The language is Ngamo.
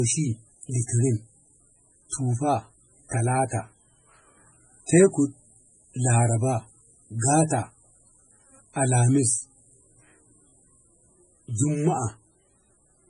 ɗoshi litinin tufa talata tekut laraba gata alamis jumma`a